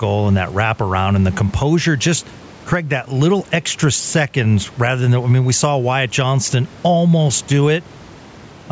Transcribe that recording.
goal and that wraparound and the composure just Craig, that little extra seconds rather than, I mean, we saw Wyatt Johnston almost do it